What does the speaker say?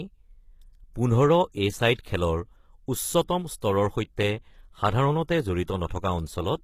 ১৫-এ-ছাইড খেলৰ উচ্চতম স্তৰৰ সৈতে সাধাৰণতে জড়িত নথকা অঞ্চলত